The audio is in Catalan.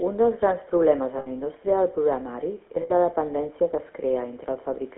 Un dels grans problemes la indústria del programari la dependència que es crea entre el fabricant